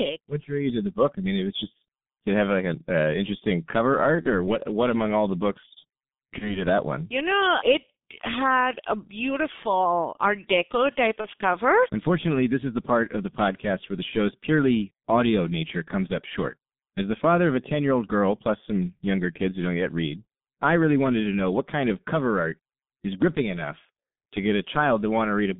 What drew you to the book? I mean, it was just did it have like an uh, interesting cover art, or what? What among all the books drew that one? You know, it had a beautiful art deco type of cover. Unfortunately, this is the part of the podcast where the show's purely audio nature comes up short. As the father of a 10 year old girl, plus some younger kids who don't yet read, I really wanted to know what kind of cover art is gripping enough to get a child to want to read a